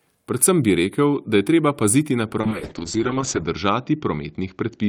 Predvsem bi rekel, da je treba paziti na promet oziroma se držati prometnih